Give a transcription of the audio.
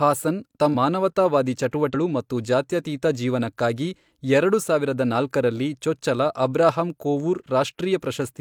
ಹಾಸನ್ ತಮ್ಮ ಮಾನವತಾವಾದಿ ಚಟುವಟಿಕೆಗಳು ಮತ್ತು ಜಾತ್ಯತೀತ ಜೀವನಕ್ಕಾಗಿ ಎರಡು ಸಾವಿರದ ನಾಲ್ಕರಲ್ಲಿ ಚೊಚ್ಚಲ ಅಬ್ರಹಾಂ ಕೋವೂರ್ ರಾಷ್ಟ್ರೀಯ ಪ್ರಶಸ್ತಿಯನ್ನು